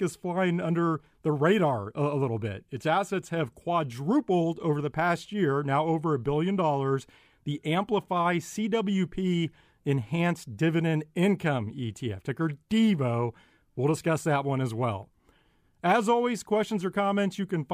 is flying under the radar a, a little bit. Its assets have quadrupled over the past year, now over a billion dollars. The Amplify CWP Enhanced Dividend Income ETF, ticker DIVO. We'll discuss that one as well. As always, questions or comments, you can